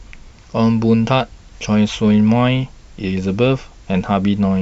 Ong Boon Tat Choy Su Moi Elizabeth and Habib Noh